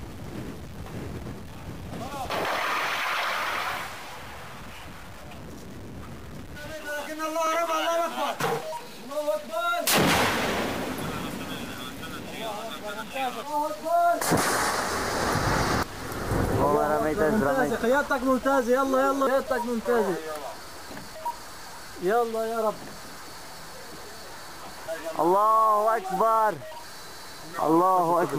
عارف لكن الله ربع الله اكبر الله اكبر الله اكبر ممتازة قيادتك ممتازة يلا يلا قيادتك ممتازة يلا يا رب الله أكبر الله